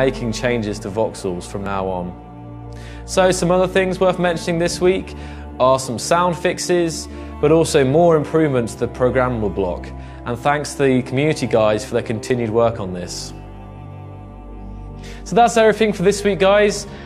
making changes to voxels from now on. So some other things worth mentioning this week are some sound fixes, but also more improvements to the programmable block. And thanks to the community guys for their continued work on this. So that's everything for this week, guys.